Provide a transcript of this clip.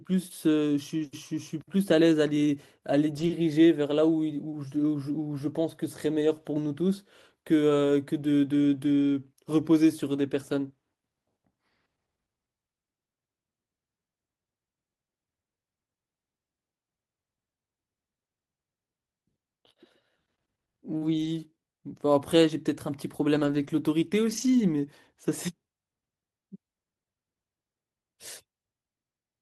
plus, euh, je, suis je suis- je suis plus à l'aise à les, à les diriger vers là où, il- où, je, où je- où je pense que ce serait meilleur pour nous tous que, euh, que de, de, de reposer sur des personnes. Oui, bon, après, j'ai peut-être un petit problème avec l'autorité aussi, mais ça, c'est